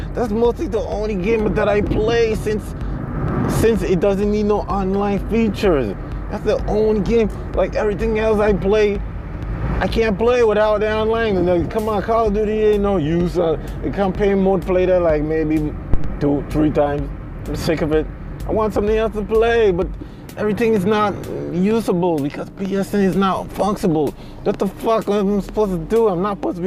That's mostly the only game that I play since since it doesn't need no online features. That's the only game. Like everything else I play, I can't play without the online. come on, Call of Duty ain't no use. Uh, the campaign mode play that like maybe two, three times. I'm sick of it. I want something else to play, but everything is not usable because PSN is not functional. What the fuck am I supposed to do? I'm not supposed to be